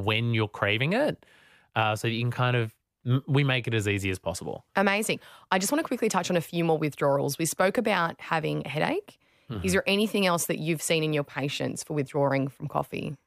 when you're craving it uh, so you can kind of we make it as easy as possible. Amazing. I just want to quickly touch on a few more withdrawals. We spoke about having a headache. Mm-hmm. Is there anything else that you've seen in your patients for withdrawing from coffee?